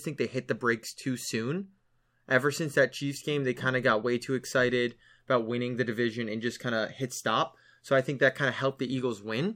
think they hit the brakes too soon. Ever since that Chiefs game, they kind of got way too excited about winning the division and just kind of hit stop. So I think that kind of helped the Eagles win.